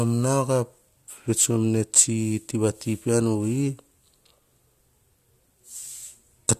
nom nao ka, ve tsun ne tsi tivati pean vi, ka